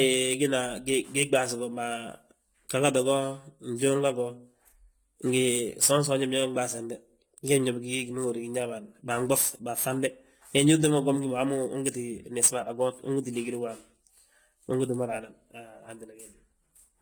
gina gii ɓaas go, mbaa ghatata go, njunga go, ngi gsoon gsoonj biñaŋ ɓaas bembe. Gee gñób gi, gi ma húrin yaa gin ñaaban, baa nɓoff, baa fambe, ge ndu gwom gima waamu ugiti nesba agont, ugiti ligíri waamu, ungiti wi ma raanan a wentele wiindi ma.